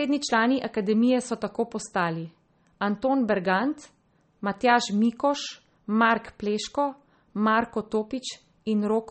redni člani akademije so tako postali Anton Bergant, Matjaž Mikoš, Mark Pleško, Marko Topič in Rok